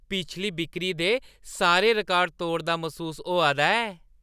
पिछली बिक्री दे सारे रिकार्ड त्रोड़दा मसूस होआ दा ऐ।